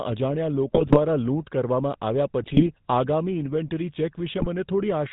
અજાણ્યા લોકો દ્વારા લૂંટ કરવામાં આવ્યા પછી આગામી ઇન્વેન્ટરી ચેક વિશે મને થોડી